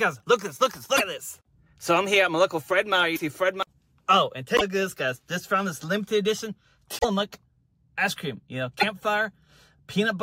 guys, look at this, look at this, look at this. So I'm here at my local Fred Meyer. You see Fred Meyer. Oh, and take look at this, guys. Just found this limited edition Tillamook ice cream. You know, campfire, peanut